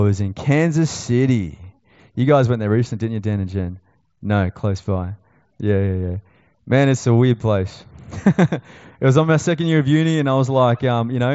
was in Kansas City. You guys went there recently, didn't you, Dan and Jen? No, close by. Yeah, yeah, yeah. Man, it's a weird place. it was on my second year of uni, and I was like, um, you know,